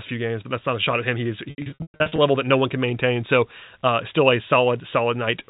few games, but that's not a shot at him. He is he's, that, that's a level that no one can maintain. So, uh, still a solid solid night